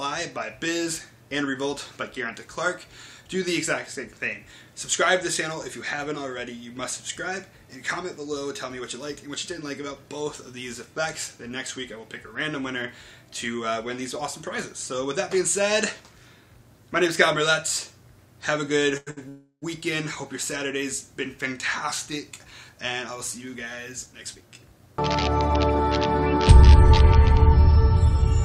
Fly by Biz, and Revolt by Geraint Clarke do the exact same thing. Subscribe to this channel if you haven't already. You must subscribe and comment below. Tell me what you liked and what you didn't like about both of these effects. Then next week I will pick a random winner to uh, win these awesome prizes. So with that being said, my name is Kyle Marlett. Have a good weekend. Hope your Saturday's been fantastic. And I will see you guys next week.